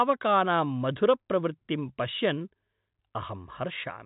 शावकानाम् मधुरप्रवृत्तिं पश्यन् अहम् हर्षामि।